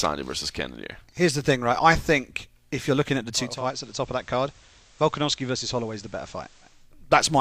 versus Cannonier. Here's the thing, right? I think if you're looking at the two title fights at the top of that card, Volkanovski versus Holloway is the better fight. That's my